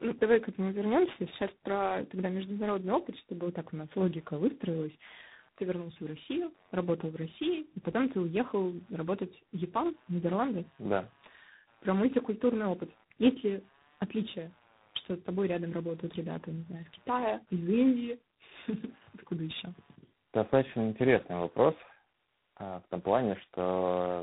ну, давай к этому вернемся. Сейчас про тогда международный опыт, чтобы вот так у нас логика выстроилась. Ты вернулся в Россию, работал в России, и потом ты уехал работать в ЕПАМ, Нидерланды. Да. Про мультикультурный опыт. Есть ли отличие, что с тобой рядом работают ребята, не знаю, из Китая, из Индии, Откуда еще? Достаточно интересный вопрос а, в том плане, что